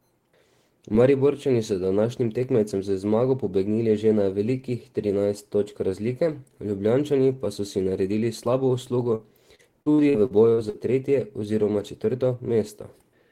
Mariborčani so današnjim tekmecem z zmago pobegnili že na velikih trinajst točk razlike, Ljubljančani pa so si naredili slabo uslugo tudi v boju za tretje oziroma četrto mesto.